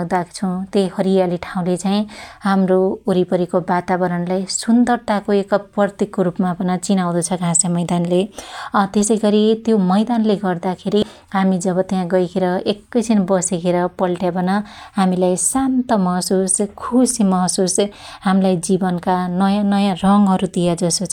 छु, त्यइ हरीयाली ठाँउले चाइ हाम्रो वरीपरीको ठाँउलाई सुन्दरताको एक प्रतिकको रुपमा पन चिनाउदो छ घास्यामैदानले । तेसैगरी त्यो मैदानले गर्दाखेरी हामि जब त्या गैखेर एक्कै छीन बसिखेर पल्ट्यापन हामीलाई शान्त महशुस, खुशी महशुस, हाम्लाई जीवनका नँया नँया रंगहरु दिया जसो